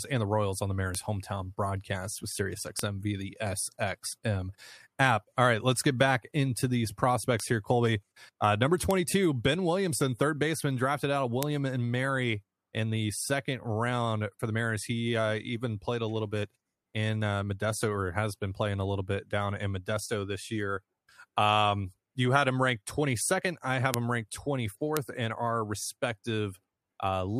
and the Royals on the Mariners hometown broadcast with SiriusXM via the SXM app. All right, let's get back into these prospects here, Colby. Uh, number 22, Ben Williamson, third baseman, drafted out of William and Mary in the second round for the Mariners. He uh, even played a little bit in uh, Modesto, or has been playing a little bit down in Modesto this year. Um, you had him ranked 22nd. I have him ranked 24th in our respective uh,